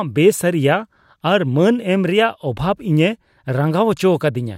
ᱵᱮ ᱥᱟᱹᱨᱤᱭᱟᱜ ᱟᱨ ᱢᱟᱹᱱ ᱮᱢ ᱨᱮᱭᱟᱜ ᱚᱵᱷᱟᱵ ᱤᱧᱮ ᱨᱟᱸᱜᱟᱣ ᱚᱪᱚᱣᱟᱠᱟᱫᱤᱧᱟ ᱾